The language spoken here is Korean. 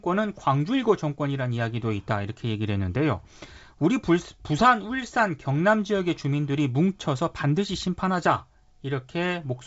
정권은 광주일고 정권이란 이야기도 있다 이렇게 얘기를 했는데요. 우리 부산, 울산, 경남 지역의 주민들이 뭉쳐서 반드시 심판하자 이렇게